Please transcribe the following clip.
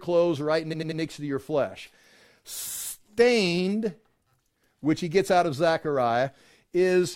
clothes right next to your flesh. Stained, which he gets out of Zechariah, is